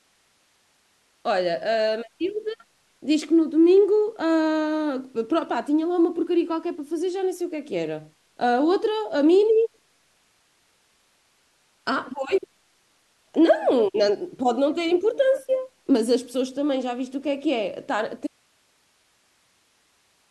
Olha, a Matilde diz que no domingo, ah, pro- pá, tinha lá uma porcaria qualquer para fazer, já nem sei o que é que era. A outra, a Mini, ah, foi, não, não- pode não ter importância. Mas as pessoas também, já viste o que é que é? Tar- temos